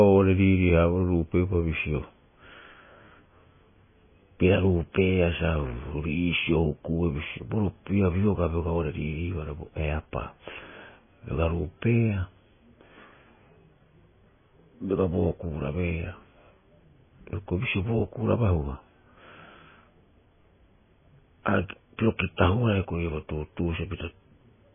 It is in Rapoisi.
oo'ore riirii- haaboroo ruupe'opa bisio, bira ruupeea sa ori iisio huku'ue bisio bo ro opii'a biogaa bioga oo'ore riiriibaa bo eapaa. Bioga ruupeea, bioga bo okuu rabeea, hioko'i bisio bo okuurabahua a piro kitahuara hiokoi ii'oo bo tuutuusie